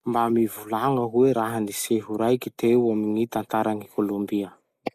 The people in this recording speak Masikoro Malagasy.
Mba mivolagna hoe raha-niseho raiky teo amy gny tantaran'i Kolombia?